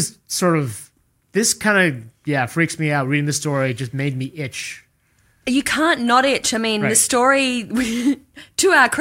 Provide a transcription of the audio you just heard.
is sort of this kind of yeah freaks me out. Reading the story just made me itch you can't not itch. I mean, right. the story, to our